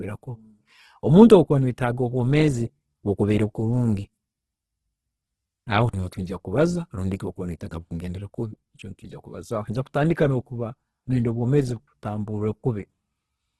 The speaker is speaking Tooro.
kubi, omuntu obu okuba noyetaaga nti obwoomeezi bukubeere kulungi, aho niho tukwiija kubaza rundi ki obu okuba noyetaaga bukugendere kubi noija kutandika kuba noyenda obwoomeezi bukutaambuurre kubi